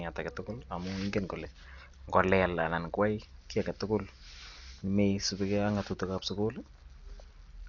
age tugul amu ingen kole ngo lel anan ko yai ki age tugul ne me supi ge ak ng'atutik ap sukul